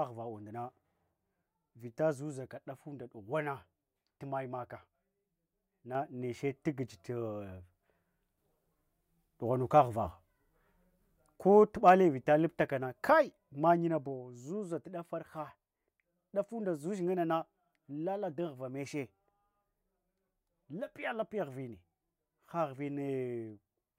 ghva lendana vita zuza ka dafanda dughwana tamar maka nanche tatadt daghwamuka ghva kotabale vita lplakana kai maumyabo zuza dafarha dafunda zuch ngama lala danx ghva meche lapiya lapiya ghuini ha ghvine